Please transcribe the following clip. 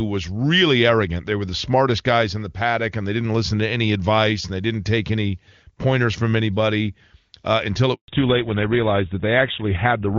was really arrogant, they were the smartest guys in the paddock and they didn't listen to any advice and they didn't take any pointers from anybody uh, until it too late when they realized that they actually had the